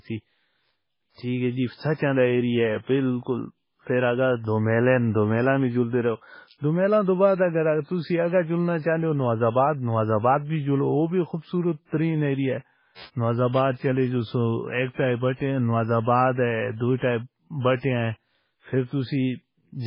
سی ٹھیک ہے جی سچان دا ایریے ہے بالکل۔ پھر آگا دھومیلان دھومیلان بھی جڑ دے رو دھومیلان تو بعد اگر تسی آگا جڑنا چاہنے ہو نوازباد نوازباد بھی جڑو او بھی خوبصورت ترین ایریے نوازباد چلے جو سو ایک ٹائپ اٹھے نوازباد ہے دو ٹائپ اٹھے پھر تسی